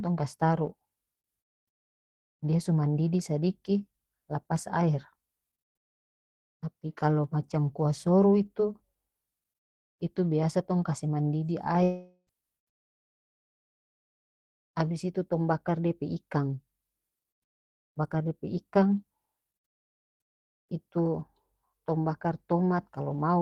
tong kas taruh dia so mandidih sadiki lapas aer tapi macam kaya kuah soru itu itu biasa tong kase mandidih aer abis itu tong bakar dia pe ikang bakar dia pe ikang itu tong bakar tomat kalo mau